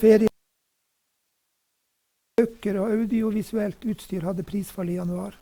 feriereiser, bøker og audiovisuelt utstyr hadde prisfall i januar.